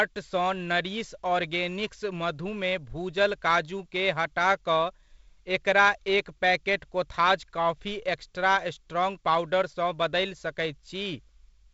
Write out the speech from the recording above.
सँ Nourish Organics मधुमे भुजल काजूकेँ हटा कऽ एकरा एक packet Kotha's coffee extra strong powder सँ बदलि सकैत छी?